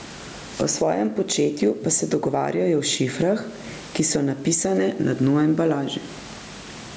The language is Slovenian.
O svojem početju pa se dogovarjajo v šifrah, ki so napisane na dnu embalaže.